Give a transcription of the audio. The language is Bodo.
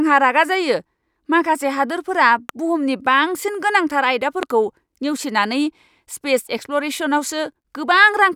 आंहा रागा जायो, माखासे हादोरफोरा बुहुमनि बांसिन गोनांथार आयदाफोरखौ नेवसिनानै स्पेस एक्सप्ल'रेसनआवसो गोबां रां